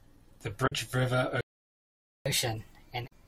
The Bridge River Ocean, an